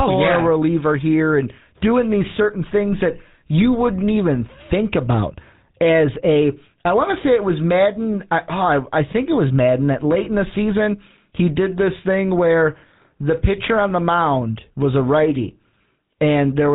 pull yeah. a reliever here, and doing these certain things that you wouldn't even think about as a I want to say it was Maddon. I, oh, I, I think it was Maddon that late in the season he did this thing where the pitcher on the mound was a righty, and there